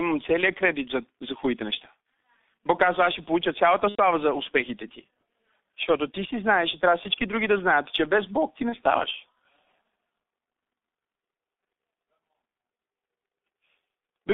имам целият кредит за, за хуите неща. Бог казва, аз ще получа цялата слава за успехите ти. Защото ти си знаеш и трябва всички други да знаят, че без Бог ти не ставаш. Дори